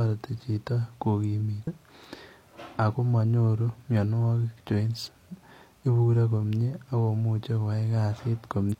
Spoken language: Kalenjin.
kokimite ii ako manyooru mianwagik joins ibure komyei ii akomuchei koyai kazit komyei